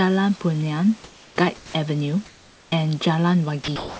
Jalan Punai Guards Avenue and Jalan Wangi